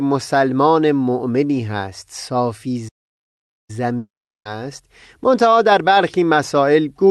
مسلمان مؤمنی هست صافی زمیر هست منتها در برخی مسائل